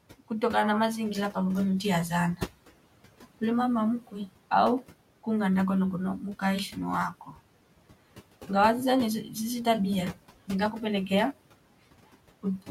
kutokana mazingila papu kunuti hasara kulima mamkwe au kunga ndakono kuno muka ishu nowako ngawa zizi tabia zinga kupelekea ut-